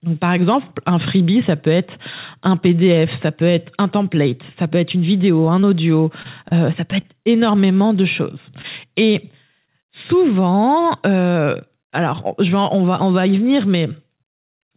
Donc, par exemple, un freebie, ça peut être un PDF, ça peut être un template, ça peut être une vidéo, un audio, euh, ça peut être énormément de choses. Et souvent, euh, alors, je, on, va, on va y venir, mais